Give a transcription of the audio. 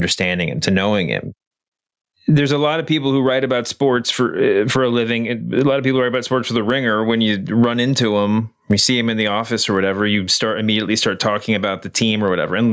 understanding him, to knowing him. There's a lot of people who write about sports for uh, for a living. A lot of people write about sports for the ringer. When you run into them, you see him in the office or whatever, you start immediately start talking about the team or whatever. And